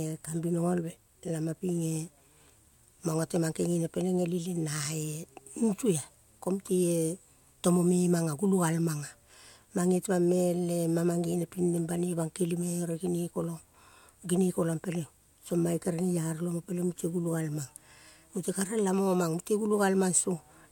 kam bino golve lama ping eh. Mango temang kegene peleng el ileng na eh nutu ah, ko mute eh. Tomo me mang ah. gulo gal mang ah. Mange el ema. Mang gene ping neng banoi bang kele me ere gene kolong, gene kolong peleng. Song mange kere geiaro lemo peleng mute gulogal mang ka, kingong ah no pi buere, ko-e mange-eh. Temang kegene peleng mange-eh. Temang kegene peleng mange eh kambinogolve lama ping.-eh. Mango temang kegene peleng el ileng na-e nut ah-ko mute. Eh. Tomo memang ah. Gulogal mang ah. mange temang me el ma mangene, ping neng banoi bang kele me, ere gene kolong, gene kolong peleng, song mange kere geiaro lemo peleng mute gulo gal mange mute ka relamo mang, mute gulang mang song,